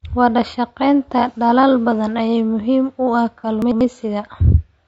Wadashaqeynta dalal badan ayaa muhiim u ah kalluumeysiga.